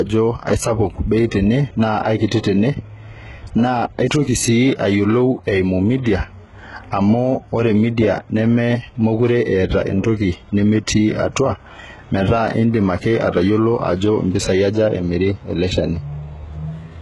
ajo aisapuk bei tene naa aikiti tene, naa aitoki sii ayiolou eimu media amu ore media nemekure eeta entoki nemetii atua metaa indim ake atayiolo ajo mpisai aja emiri eleshani.